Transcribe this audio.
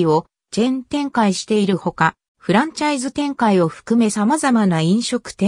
ーをチェーン展開しているほか、フランチャイズ展開を含め様々な飲食店